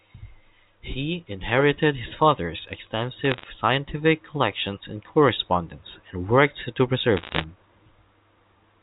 He inherited his father's extensive scientific collections and correspondence and worked to preserve them.